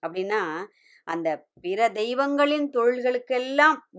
அப்படின்னா அந்த பிற தெய்வங்களின் தொழில்களுக்கெல்லாம்